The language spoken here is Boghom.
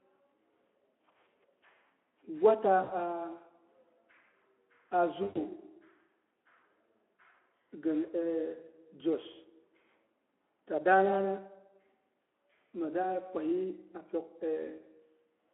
gwata a'a zuu gin jos. Tada nana mida kwayi apyok